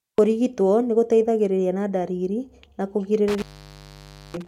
Kũrigitwo nĩ gũteithagĩrĩria na ndariri na kũgirĩrĩria